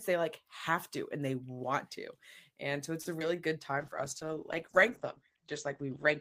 they like have to and they want to. And so it's a really good time for us to like rank them, just like we rank